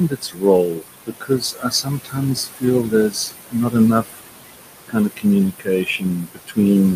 its role? Because I sometimes feel there's not enough kind of communication between